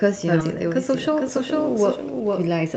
but because you know say like cause social social work to life is a